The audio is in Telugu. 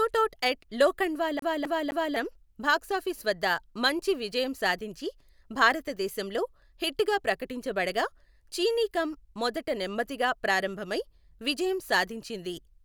షూటౌట్ ఎట్ లోఖండ్వాలా చిత్రం బాక్సాఫీస్ వద్ద మంచి విజయం సాధించి, భారతదేశంలో హిట్ గా ప్రకటించబడగా, చీనీ కమ్ మొదట నెమ్మదిగా ప్రారంభమై విజయం సాధించింది.